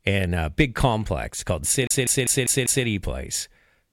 in a big complex called CityPlace,